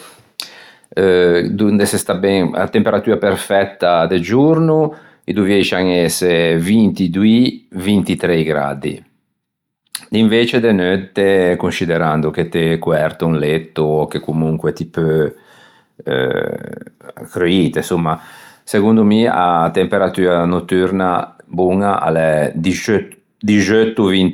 donde se sta ben, a temperatua perfetta de giorno i dovieiscian ëse vintidoî vintitrei graddi, d'invece de neutte, consciderando che t'ê coerto in letto e che comunque ti peu creuite insomma, segondo mi a temperatua neuttorna boña a l'é dixeutto vinti